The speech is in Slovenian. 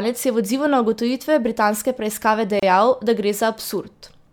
je v odzivu na ugotovitve britanske preiskave dejal, da gre za absurd.